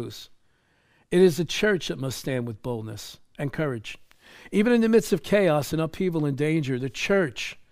loose, it is the church that must stand with boldness and courage. Even in the midst of chaos and upheaval and danger, the church